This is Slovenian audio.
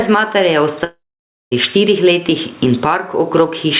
matere je ostala pri štirih letih in park okrog hiše